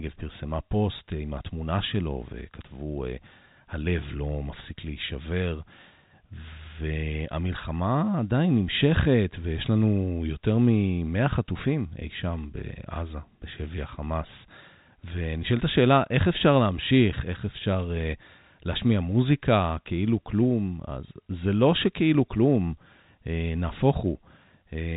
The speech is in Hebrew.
פרסמה פוסט עם התמונה שלו, וכתבו, הלב לא מפסיק להישבר. והמלחמה עדיין נמשכת, ויש לנו יותר מ-100 חטופים אי שם בעזה, בשבי החמאס. ונשאלת השאלה, איך אפשר להמשיך? איך אפשר אה, להשמיע מוזיקה כאילו כלום? אז זה לא שכאילו כלום, אה, נהפוך הוא.